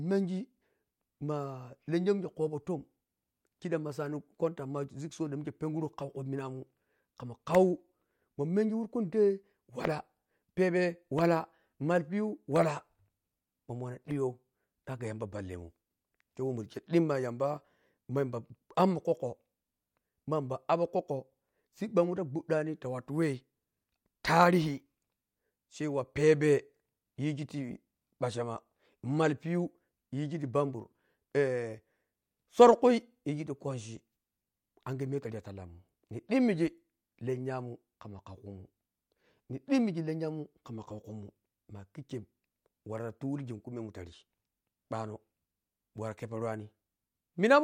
nimengi ma lenya who mikkei kobo ton kiɗan ma sani contact ma zik sunda mike beguru kauku minamum kamakau ma mengi wurkun day loala, pebe wala malpiu wala mamu wanna ɗhiyiu age kmba whe ballamun toh muti ɗimmmi yamba ma yamba abmun kokko ma yamba aɓo kokko siɓɓamun ta guɗɗani ta watu whe tarihi cewa pebe yigi ti bachama, malppiu yigi bambur eh sor khui yigita kwanchi ange miya who tari yatallamun ni ɗinmigi lenyamun kamma kaukunum ma kikken wara ta tuligin kumemun rari ɓano, wara keppi ruwani minamun